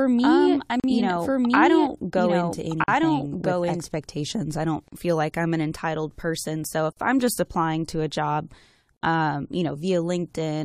Um, I mean, for me, you know, I don't go into anything with expectations. I don't feel like I'm an entitled person. So if I'm just applying to a job, um, you know, via LinkedIn